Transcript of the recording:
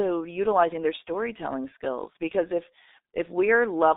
utilizing their storytelling skills because if if we're leveling